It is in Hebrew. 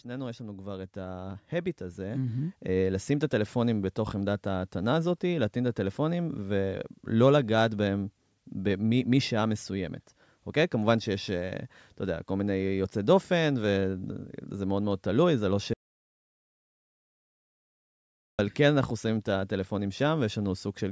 שנינו יש לנו כבר את ההביט הזה, mm-hmm. לשים את הטלפונים בתוך עמדת ההתנה הזאת, להטעין את הטלפונים ולא לגעת בהם משעה מסוימת. אוקיי? כמובן שיש, אה, אתה יודע, כל מיני יוצאי דופן, וזה מאוד מאוד תלוי, זה לא אבל כן אנחנו שמים את הטלפונים שם, ויש לנו סוג של,